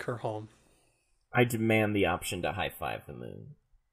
her home. I demand the option to high five the moon.